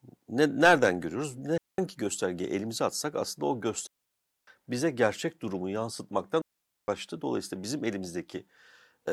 ne, nereden görüyoruz? Ne hangi göstergeye elimize atsak aslında o gösterge bize gerçek durumu yansıtmaktan uzaklaştı. Dolayısıyla bizim elimizdeki